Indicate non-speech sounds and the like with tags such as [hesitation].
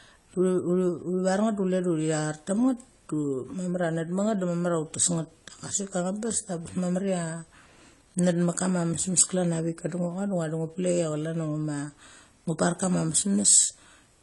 uthi [hesitation] ver nget du chule du thi thar tam nget du mamar a net met nget de mamar chia ut tes nget. Daka asik ka angbes, dabes mamar chia net mek ka ma mesmes klan a vik [unintelligible] ngo per kama mesmes,